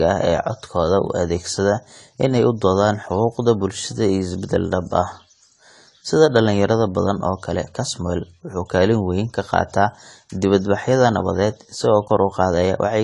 ah ee codkooda u adeegsada in ay u doodaan xuquuqda bulshada iyo isbedel dhab ah. Sida dhalinyaro badan oo kale, Kasmuel wuxuu kaalin weyn ka qaataa dibadbaxyada nabadeed, isagoo kor u qaadaya wacyiga